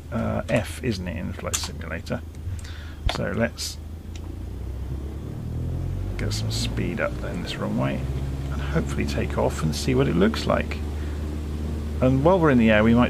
uh, F, isn't it, in Flight Simulator? So let's get some speed up then this runway and hopefully take off and see what it looks like. And while we're in the air, we might